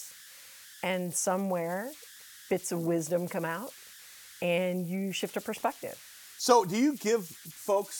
and somewhere bits of wisdom come out and you shift a perspective so do you give folks